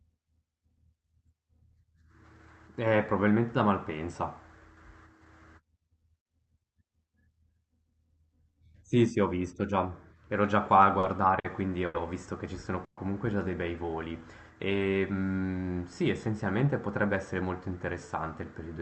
Eh, probabilmente da Malpensa. Sì, sì, ho visto già, ero già qua a guardare, quindi ho visto che ci sono comunque già dei bei voli. E mm, sì, essenzialmente potrebbe essere molto interessante il periodo